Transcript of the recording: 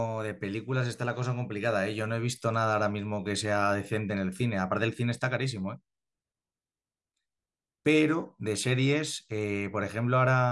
de películas está la cosa complicada, ¿eh? Yo no he visto nada ahora mismo que sea decente en el cine. Aparte, el cine está carísimo, ¿eh? Pero de series, eh, por ejemplo, ahora